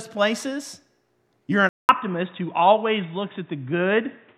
places. You're an optimist who always looks at the good